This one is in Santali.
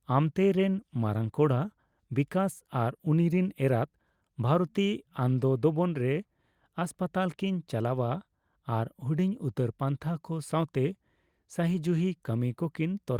ᱟᱢᱛᱮ-ᱨᱮᱱ ᱢᱟᱲᱟᱝ ᱠᱚᱲᱟ ᱵᱤᱠᱟᱥ ᱟᱨ ᱩᱱᱤ ᱨᱮᱱ ᱮᱨᱟᱛ ᱵᱷᱟᱨᱚᱛᱤ ᱟᱱᱫᱚᱱᱫᱚᱵᱚᱱ ᱨᱮ ᱦᱟᱥᱯᱟᱛᱟᱞ ᱠᱤᱱ ᱪᱟᱞᱟᱣᱟ ᱟᱨ ᱦᱩᱰᱤᱧ ᱩᱛᱟᱹᱨ ᱯᱟᱱᱛᱷᱟ ᱠᱚ ᱥᱟᱣᱛᱮ ᱥᱟᱹᱦᱤᱡᱩᱦᱤ ᱠᱟᱹᱢᱤ ᱠᱚᱠᱤᱱ